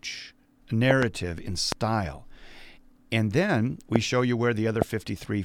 narrative in style, and then we show you where the other 53